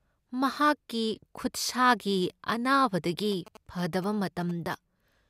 ꯃꯍꯥꯛꯀꯤ ꯈꯨꯠꯁꯥꯒꯤ ꯑꯅꯥꯕꯗꯒꯤ ꯐꯥꯗꯕ ꯉꯝꯗꯕ ꯃꯇꯝꯗ